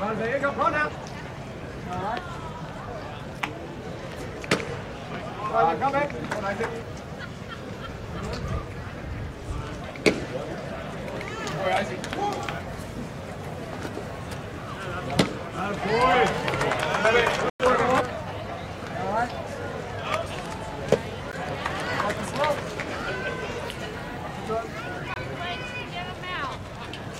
Come back. Boy, Isaac. Boy.